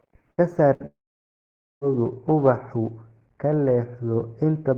Ka saar midabkooda ubaxu ka leexdo inta